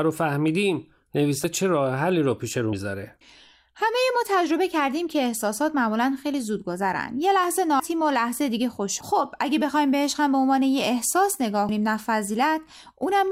رو فهمیدیم نویسنده چه راه حلی رو پیش رومون میذاره؟ همه ما تجربه کردیم که احساسات معمولا خیلی زود گذرن. یه لحظه ناراحتیم و لحظه دیگه خوشحال. خب اگه بخوایم به هم به عنوان یه احساس نگاه کنیم نه فضیلت اونم